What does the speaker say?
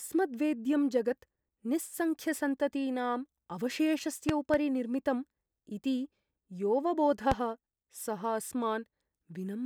अस्मद्वेद्यं जगत् निस्संख्यसन्ततीनाम् अवशेषस्य उपरि निर्मितम् इति योऽवबोधः सः अस्मान्